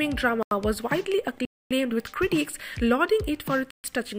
drama was widely acclaimed with critics lauding it for its touching